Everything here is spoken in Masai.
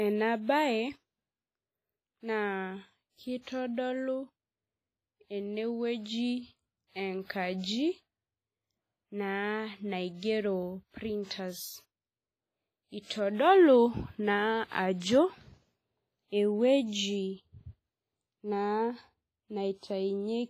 ena baye naa kitodolu enewueji enkaji naa naigero printers itodolu naa ajo ewueji naa naitainyieki